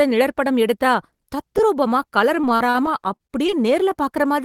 நிழற்படம் எடுத்தா, தத்ரூபமா, கலர் மாறாம, அப்டியே நேர்ல பாக்கறா